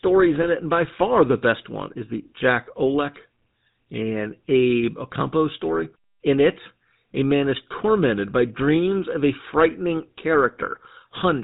stories in it, and by far the best one is the Jack Oleck and Abe Ocampo story. In it, a man is tormented by dreams of a frightening character, hunched